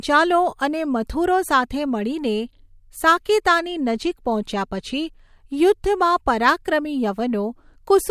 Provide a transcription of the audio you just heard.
પાંચાલો અને મથુરો સાથે મળીને સાકેતાની નજીક પહોંચ્યા પછી, યુદ્ધમાં પરાક્રમી યવનો,